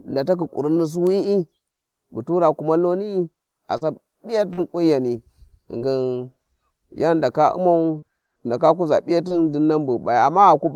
Latakhi kurinni, suwiyii bu tura kumallonli a Sapyi piyahin kunyani ghingin jan ghi ndaka u'mau ghi ndaka kyga piyahin dinan bu ghi paya, amma gha ku